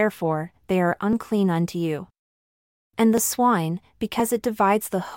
therefore, they are unclean unto you and the swine, because it divides the